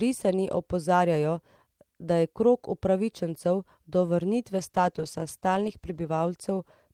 Izbrisani opozarjajo, da je krog upravičencev do vrnitve statusa stalnih prebivalcev